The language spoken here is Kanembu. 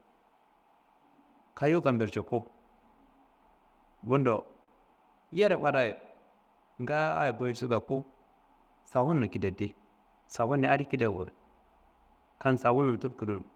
kayowu kambero cuku, bundo yere fadaye ngaaye goyi suda ku safunin kidati, safuni adi kidawo, kam safunin tulkudu n